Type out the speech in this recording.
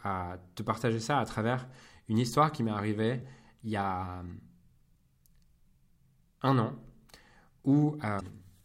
à te partager ça à travers une histoire qui m'est arrivée il y a euh, un an, où euh,